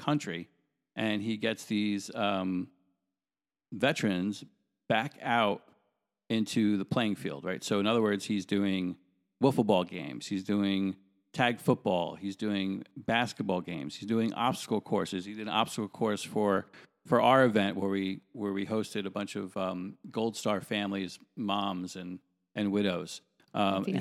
country, and he gets these um, veterans back out into the playing field, right? So in other words, he's doing wiffle ball games, he's doing tag football, he's doing basketball games, he's doing obstacle courses. He did an obstacle course for for our event where we where we hosted a bunch of um, Gold Star families, moms and and widows. Um,